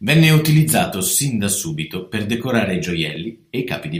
Venne utilizzato sin da subito per decorare gioielli e capi di